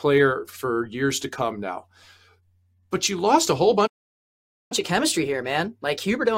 player for years to come now. But you lost a whole bunch of chemistry here, man. Like Huberdeau